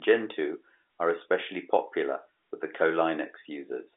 Gentoo are especially popular with the coLinux users.